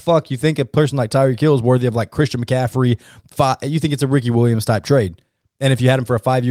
Fuck, you think a person like Tyreek Hill is worthy of like Christian McCaffrey? Five, you think it's a Ricky Williams type trade? And if you had him for a five year